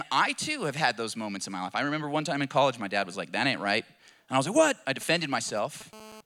I too have had those moments in my life. I remember one time in college, my dad was like, that ain't right. And I was like, what? I defended myself,